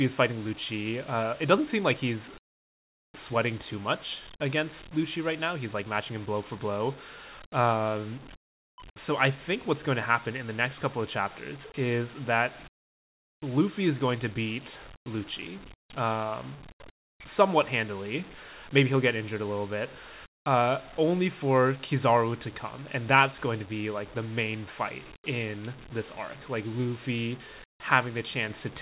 is fighting Lucci. Uh, it doesn't seem like he's sweating too much against Lucci right now. He's like matching him blow for blow. Um, so I think what's going to happen in the next couple of chapters is that Luffy is going to beat Lucci um, somewhat handily. Maybe he'll get injured a little bit. Uh, only for Kizaru to come, and that's going to be like the main fight in this arc. Like Luffy having the chance to